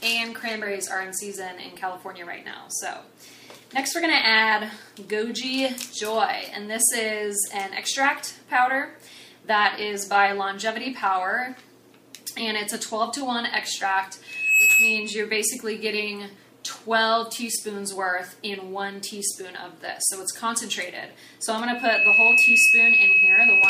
and cranberries are in season in California right now. So next we're going to add Goji Joy, and this is an extract powder that is by Longevity Power and it's a 12 to 1 extract, which means you're basically getting 12 teaspoons worth in one teaspoon of this. So it's concentrated. So I'm gonna put the whole teaspoon in here, the one